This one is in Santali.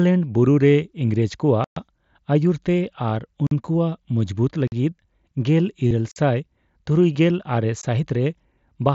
ᱱᱟᱜᱟᱞᱮᱱᱰ ᱵᱩᱨᱩ ᱨᱮ ᱤᱝᱨᱮᱡ ᱠᱚᱣᱟᱜ ᱟᱭᱩᱨ ᱛᱮ ᱟᱨ ᱩᱱᱠᱩᱣᱟᱜ ᱢᱩᱡᱵᱩᱫ ᱞᱟᱹᱜᱤᱛ ᱜᱮᱞ ᱤᱨᱟᱹᱞ ᱥᱟᱭ ᱛᱩᱨᱩᱭᱜᱮᱞ ᱟᱨᱮ ᱥᱟᱹᱦᱤᱛ ᱨᱮ